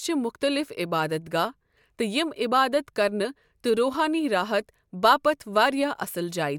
چھِ مُختٔلِف عبادَت گاہ تہِ یِم عبادَت کرنہٕ تہٕ روحٲنی راحت باپتھ واریٛاہ اصل جایہ